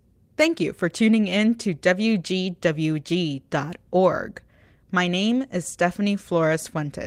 Thank you for tuning in to WGWG.org. My name is Stephanie Flores Fuentes.